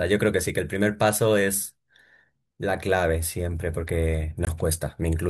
Yo creo que sí, que el primer paso es la clave siempre, porque nos cuesta, me incluyo,